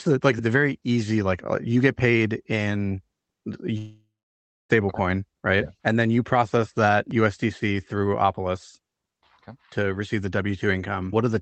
the, like the very easy, like uh, you get paid in USDC, stable coin, right? Yeah. And then you process that USDC through Opolis okay. to receive the W 2 income. What are the